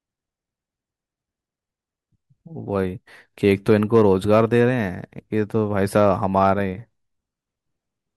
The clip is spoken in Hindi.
वही कि एक तो इनको रोजगार दे रहे हैं ये तो भाई साहब हमारे